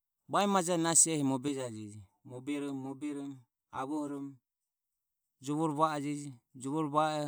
vae majae nasi moberomo moberomo avohomo jovore va ajeje. Jovore vae